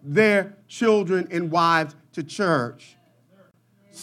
their children and wives to church.